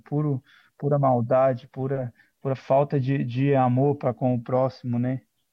Puro, pura maldade, pura, pura falta de, de amor para com o próximo, né?